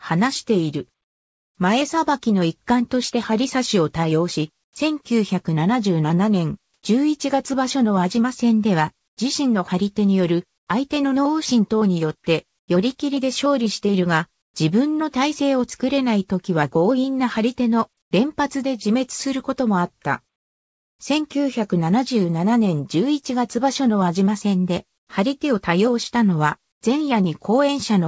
話している。前さばきの一環として針刺しを多用し、1977年、11月場所の輪島戦では、自身の張り手による相手の脳心等によって、寄り切りで勝利しているが、自分の体勢を作れない時は強引な張り手の連発で自滅することもあった。1977年11月場所の輪島戦で、張り手を多用したのは、前夜に講演者の